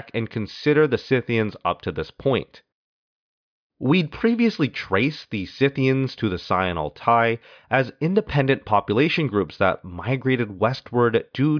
and consider the Scythians up to this point. We'd previously traced the Scythians to the Sayan Altai as independent population groups that migrated westward due